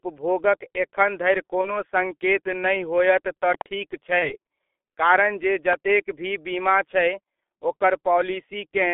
उपभोगक एखन धरि कोनो सङ्केत नहि होयत तऽ ठीक छै, कारण जे जतेक भी बीमा छै, ओकर पाॅलिसीकेँ